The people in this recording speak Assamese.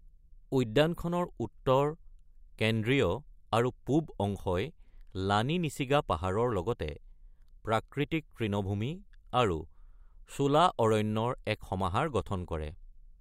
উদ্যানখনৰ উত্তৰ, কেন্দ্ৰীয় আৰু পূব অংশই লানি নিছিগা পাহাৰৰ লগতে প্ৰাকৃতিক তৃণভূমি আৰু শোলা অৰণ্যৰ এক সমাহাৰ গঠন কৰে।